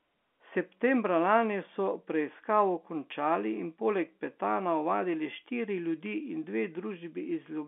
Septembra lani so preiskavo končali in poleg Petana ovadili štiri ljudi in dve družbi iz